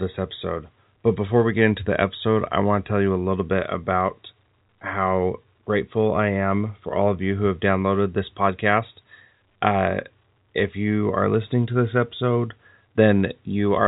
this episode. But before we get into the episode, I want to tell you a little bit about how grateful I am for all of you who have downloaded this podcast. Uh, if you are listening to this episode, then you